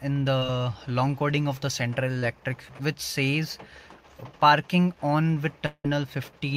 in the long coding of the Central Electric which says parking on with terminal 15